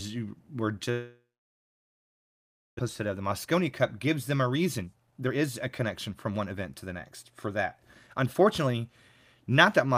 you were just opposite of the Mosconi Cup gives them a reason. There is a connection from one event to the next for that. Unfortunately, not that